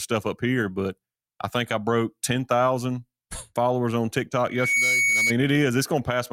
stuff up here. But I think I broke ten thousand followers on TikTok yesterday, and I mean, it is. It's going to pass